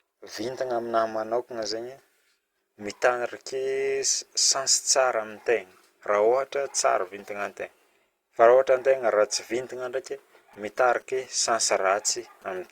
Vintagna aminahy manokagna zaigny mitariky chance tsara amitegna raha ohotra tsara vitagnategna raha ohatra ratsy vitagna ndraiky mitarika chance ratsy